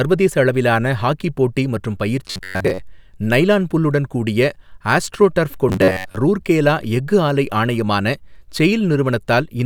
சர்வதேச அளவிலான ஹாக்கி போட்டி மற்றும் பயிற்சிக்காக நைலான் புல்லுடன் கூடிய ஆஸ்ட்ரோடர்ஃப் கொண்ட ரூர்கேலா எஃகு ஆலை ஆணையமான செயில் நிறுவனத்தால்